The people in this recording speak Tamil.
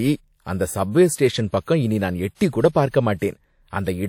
அந்த சப்வே ஸ்டேஷன் பக்கம் இனி நான் எட்டிக்கூட பார்க்க மாட்டேன், அந்த